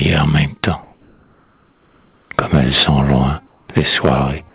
en même temps. Comme elles sont loin les soirées